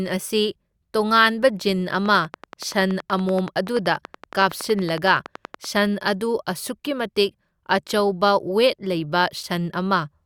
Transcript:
ꯑꯁꯤ ꯇꯣꯉꯥꯟꯕ ꯖꯤꯟ ꯑꯃ ꯁꯟ ꯑꯃꯣꯝ ꯑꯗꯨꯗ ꯀꯥꯞꯁꯤꯜꯂꯒ ꯁꯟ ꯑꯗꯨ ꯑꯁꯨꯛꯀꯤ ꯃꯇꯤꯛ ꯑꯆꯧꯕ ꯋꯦꯠ ꯂꯩꯕ ꯁꯟ ꯑꯃ